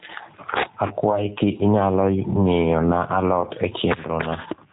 akwai ki nyalo ng`iyo na alot e chenro na